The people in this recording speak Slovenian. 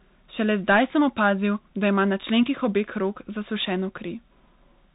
Šele zdaj sem opazil, da ima na členkih obeh rok zasušeno kri.